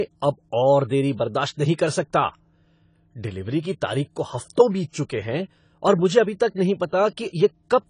अब और देरी बर्दाश्त नहीं कर सकता। डिलीवरी की तारीख को हफ्तों बीत चुके हैं और मुझे अभी तक नहीं पता कि यह कब